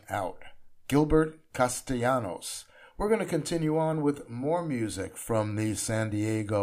out. Gilbert Castellanos. We're going to continue on with more music from the San Diego